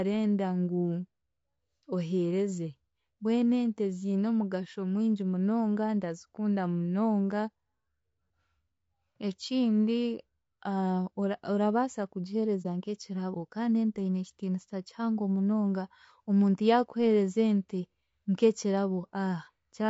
barenda ngu oheereze mbwenu ente ziine omugsaho mwingi munonga ndazikunda munonga. Ekindi orabaasa kugiheereza nk'ekirabo kandi ente eine ekitiinisa kihango munonga, omuntu yaakuheereza ente nk'ekirabo kiraba